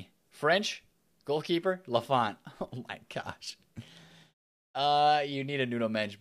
French, goalkeeper, Lafont. Oh my gosh. Uh, you need a Nuno mage